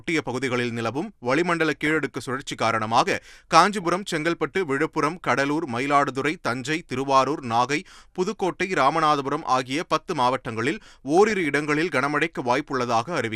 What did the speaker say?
ஒட்டிய பகுதிகளில் நிலவும் வளிமண்டல கீழடுக்கு சுழற்சி காரணமாக காஞ்சிபுரம் செங்கல்பட்டு விழுப்புரம் கடலூர் மயிலாடுதுறை தஞ்சை திருவாரூர் நாகை புதுக்கோட்டை ராமநாதபுரம் ஆகிய பத்து மாவட்டங்களில் ஓரிரு இடங்களில் கனமழைக்கு வாய்ப்புள்ளதாக